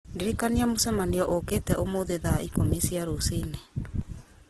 ndirikania mũcemanio ũũkĩte ũmũthĩ thaa ikũmi cia rũci-inĩ